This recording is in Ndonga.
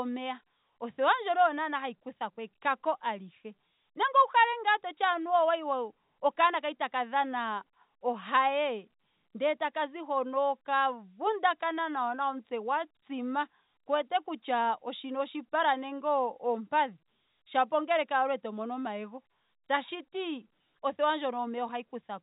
yomeya. Othewa ndjono oyo naana hayi kuthako ekako alihe. Nando owuuhale ngaa kutya anuwa okwali wa- okaana kwali taka dhana ohaye ndele sho takazi hono oka vundakana nawa nawa omutse gwa tsima ku wete kutya shino oshipala nenge oompadhi. shapo ongele ka yolo eto mono omayego. Tashiti othewa ndjono yomeya ohayi kuthako